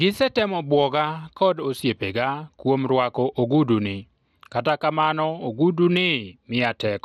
"gisetemo buoga kod osiepega kuom rwako oguduni, kata kamano ogudu'ni miya teko